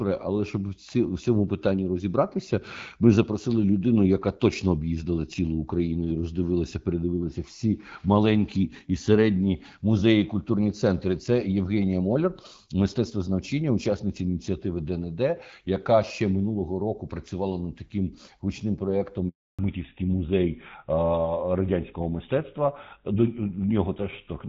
Але щоб в, ці, в цьому питанні розібратися, ми запросили людину, яка точно об'їздила цілу Україну і роздивилася, передивилася всі маленькі і середні музеї, культурні центри. Це Євгенія Моляр, мистецтвознавчиня, учасниця ініціативи ДНД, яка ще минулого року працювала над таким гучним проєктом, Кмитівський музей е, радянського мистецтва. До нього теж